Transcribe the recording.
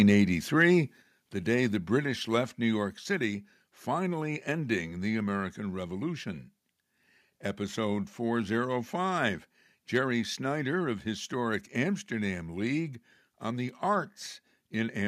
1783, the day the British left New York City, finally ending the American Revolution. Episode 405 Jerry Snyder of Historic Amsterdam League on the Arts in